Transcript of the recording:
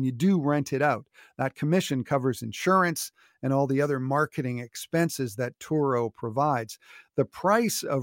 you do rent it out. That commission covers insurance and all the other marketing expenses that Turo provides. The price of